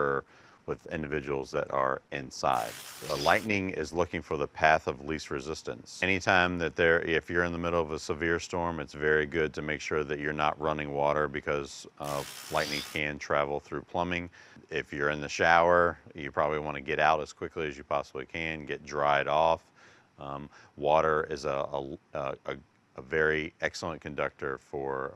with individuals that are inside. lightning is looking for the path of least resistance. Anytime that there, if you're in the middle of a severe storm, it's very good to make sure that you're not running water because uh, lightning can travel through plumbing. If you're in the shower, you probably want to get out as quickly as you possibly can, get dried off. Um, water is a, a, a, a very excellent conductor for